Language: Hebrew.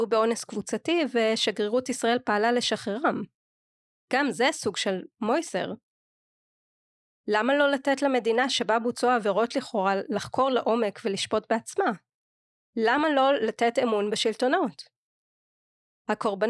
באונס קבוצתי ושגרירות ישראל פעלה לשחררם. גם זה סוג של מויסר. למה לא לתת למדינה שבה בוצעו עבירות לכאורה לחקור לעומק ולשפוט בעצמה? למה לא לתת אמון בשלטונות? הקורבנות